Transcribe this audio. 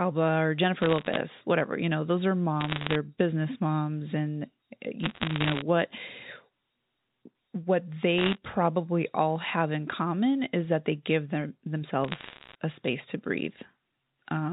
Alba or Jennifer Lopez, whatever. You know, those are moms. They're business moms, and uh, you, you know what what they probably all have in common is that they give them, themselves a space to breathe um,